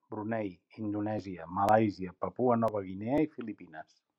Brunei, Indonèsia, Malàisia, Papua Nova Guinea i Filipines.